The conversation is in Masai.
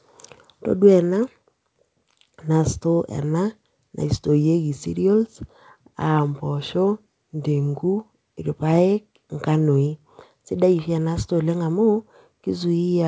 Todua ena, naa store ena, naistoorieki cereals, ah mpoosho, ndengu, irpaek, nkanoi. Sidai oshi ena store oleng amu, ki zuia